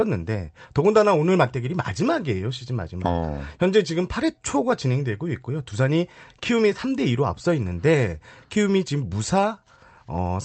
끌었는데 더군다나 오늘 맞대결이 마지막이에요 시즌 마지막. 어. 현재 지금 8회 초가 진행되고 있고요. 두산이 키움이 3대 2로 앞서 있는데 키움이 지금 무사 어,